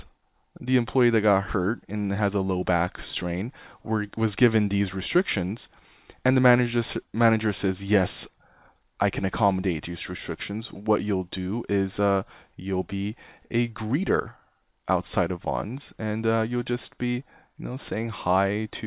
the employee that got hurt and has a low back strain, were, was given these restrictions, and the manager manager says, "Yes, I can accommodate these restrictions." What you'll do is uh, you'll be a greeter outside of Vons, and uh, you'll just be you know saying hi